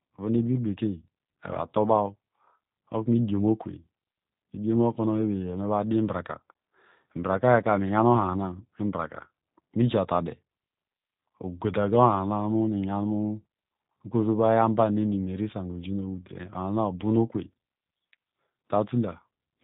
evonu ebirbekeny evato evatobaw okunu idomokewey idiomokuno ewey mevo di imbraka imbrakayoka minyan ohahina mijatade ogada ohahina minyanu ikosuvay ambaneni mari sangoju nu owute ohahina obunokwey mitatula